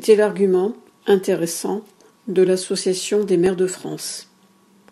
l’argument, intéressant, de l’Association des maires de France.